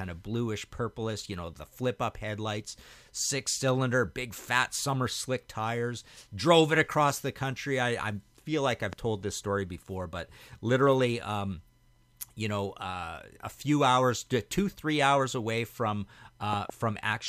of bluish purplish, you know, the flip up headlights, six cylinder, big fat summer slick tires. Drove it across the country. I, I feel like I've told this story before, but literally, um, you know, uh, a few hours, two, three hours away from uh, from actually